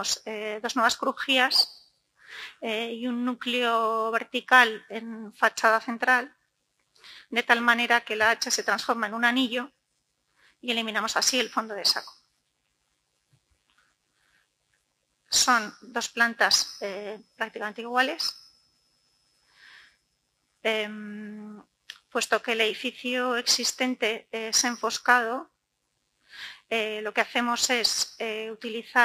eh, dos nuevas crujías eh, y un núcleo vertical en fachada central, de tal manera que la H se transforma en un anillo y eliminamos así el fondo de saco. son dos plantas eh, prácticamente iguales, em, puesto que el edificio existente es enfoscado, eh, lo que hacemos es eh, utilizar